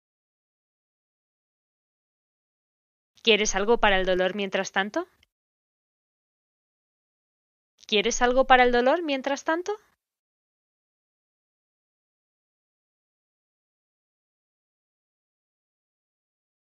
¿Quieres algo para el dolor mientras tanto? ¿Quieres algo para el dolor mientras tanto?